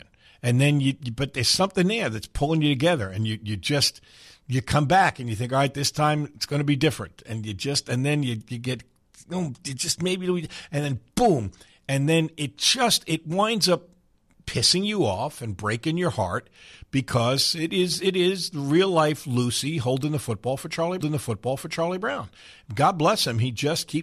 And then you, you but there's something there that's pulling you together and you, you just you come back and you think, all right, this time it's going to be different. And you just, and then you, you get it just maybe we, and then boom, and then it just it winds up pissing you off and breaking your heart because it is it is real life Lucy holding the football for Charlie Brown. God bless him, he just keeps